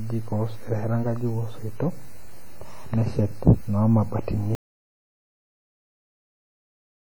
nkajijik eteheta nkajijik osoitok, neshet no mabatini.